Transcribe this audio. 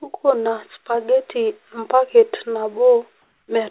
nkuna spageti epakit nabo meeta